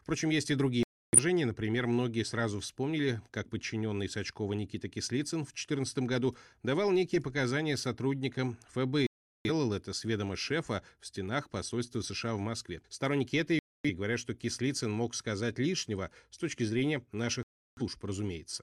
Впрочем, есть и другие предположения. Например, многие сразу вспомнили, как подчиненный Сачкова Никита Кислицын в 2014 году давал некие показания сотрудникам ФБР делал это с ведома шефа в стенах посольства США в Москве. Сторонники этой говорят, что Кислицын мог сказать сказать лишнего с точки зрения наших спецслужб, разумеется.